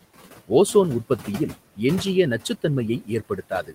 Ozone உற்பத்தியில் எஞ்சிய நச்சுத்தன்மையை ஏற்படுத்தாது.